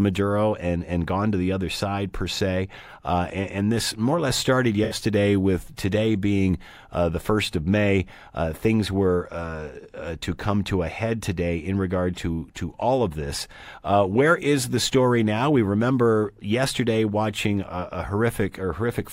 Maduro, and, and gone to the other side, per se. Uh, and, and, this more or less started yesterday, with today being uh, the 1st of May. Uh, things were to come to a head today in regard to, to all of this. where is the story now? We remember yesterday watching a, a horrific or horrific